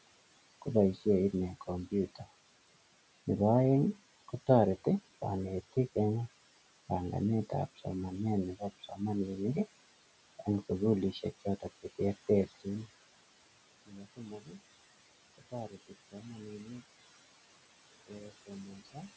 koboisie inee kompyuta. Nebo aeng, kotoreti kanetik eng panganet ap somanet nebo kipsomaninik, eng sukulishek chotok che terterchin. Nebo somok, kotoreti kipsomaninik kosomanso,